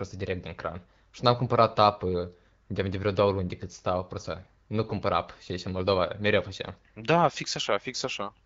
prostă direct din cran și n-am cumpărat apă de, de vreo două luni de cât stau, prost. Nu cumpăr apă și aici în Moldova, mereu facem. Da, fix așa, fix așa.